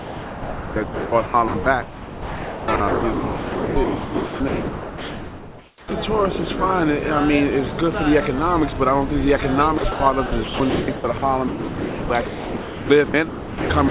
that, that brought Harlem back. Uh, you know, so it, it's good for the neighborhood. The tourist is fine. I mean, it's good for the economics, but I don't think the economics part of it is doing anything for the Harlem and the people who actually live in. They're coming